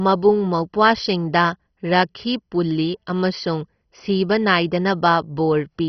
ꯃꯕꯨꯡ ꯃꯧꯄ꯭ꯋꯥꯁꯤꯡꯗ ꯔꯈꯤ ꯄꯨꯜꯂꯤ ꯑꯃꯁꯨꯡ ꯁꯤꯕ ꯅꯥꯏꯗꯅꯕ ꯕꯣꯔ